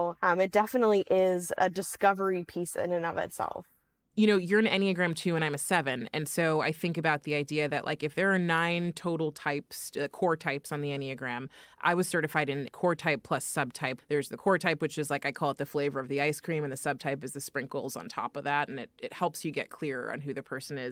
um, it definitely is a discovery piece in and of itself. You know, you're an Enneagram 2 and I'm a 7. And so I think about the idea that, like, if there are nine total types, uh, core types on the Enneagram, I was certified in core type plus subtype. There's the core type, which is like I call it the flavor of the ice cream, and the subtype is the sprinkles on top of that. And it, it helps you get clearer on who the person is